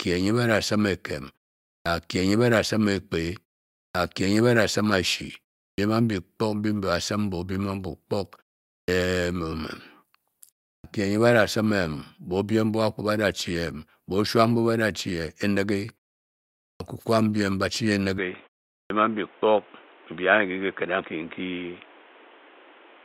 akie nyi bǎ da sim Ekem. akie nyi bǎ da sim Ekpei. akie nyi bǎ da sim Ashi biem ambi kpok mbi be ba-sim ba-o biem ambu kpok ne akie nyi ba da sim bo-o biem mbu a a kwu ba da chii e bo-o shuam mbuu bǎ da-chi e e enighe, bakwam biem ba chi eneghe, biem ambi kpok, mbi anyi ke ki ked an kii nkii